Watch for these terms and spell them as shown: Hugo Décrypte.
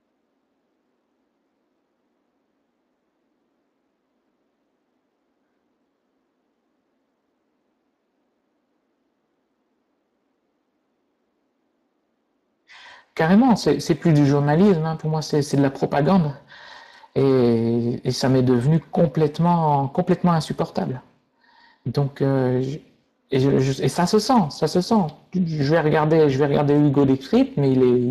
Carrément, c'est plus du journalisme, hein, pour moi c'est c'est de la propagande. Et, et ça m'est devenu complètement, complètement insupportable. Donc, euh, je- et, je- je- et ça se sent, ça se sent. Je vais regarder, je vais regarder Hugo Décrypte, mais il est,